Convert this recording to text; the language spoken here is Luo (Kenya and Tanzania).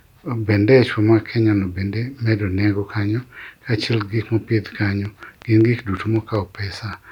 bendechwa mar Kenya no bende medo nengo kanyo. Kaachiel gi gik moket kanyo gin gik duto mokawo pesa